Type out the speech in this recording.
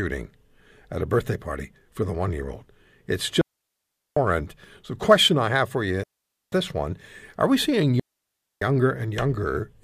shooting at a birthday party for the one year old. It's just abhorrent. So, the question I have for you this one Are we seeing younger and younger